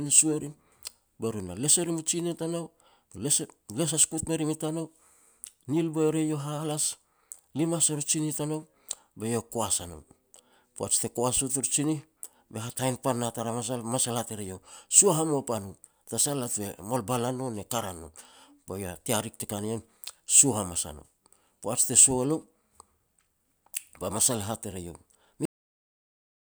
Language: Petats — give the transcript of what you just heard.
be ru na les e rim u tsinih tanou, be les hahikut be rim i tanou, nil boi e re iau a halas, limas er u tsinih tanou, be iau e koas. Poaj te kuas u tur tsinih, be hat hainpan na tara masal, masal hat er eiau, "Sua hamua pan nu, tara sah latu e mol balan no ne karan no". Be iau tiarik te ka na ien sua hamas a no. Poaj te sua ua lou, ba masal e hat er eiau, "Mes